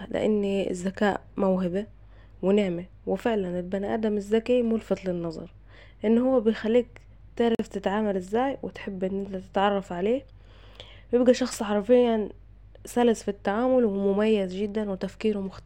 لأن الذكاء موهبه و نعمه ،و فعلاً البني آدم الذكي ملفت للنظر أن هو بيخليك تعرف تتعامل ازاي و تحب أن أنت تتعرف عليه بيبقي شخص حرفياً سلس في التعامل ومميز جدا وطريقة تفكيرة